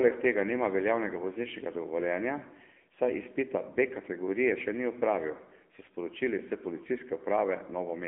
poleg tega nima veljavnega vozniškega dovoljenja, saj izpita B kategorije še ni opravil, so sporočili s Policijske uprave Novo